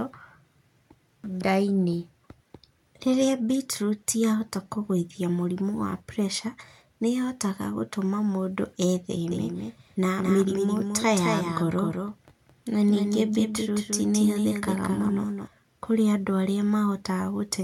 nda-inĩ, rĩrĩa mbitiruti yahota kũgũithia mũrimũ wa preca ,nĩĩhotaga gũtũma mũndũ etheme na mĩrimũ ta ya ngoro, na ningĩ mbitiruti nĩĩhũthĩkaga mũno kũrĩ andũ arĩa mahotaga